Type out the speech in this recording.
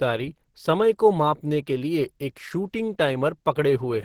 अधिकारी समय को मापने के लिए एक शूटिंग टाइमर पकड़े हुए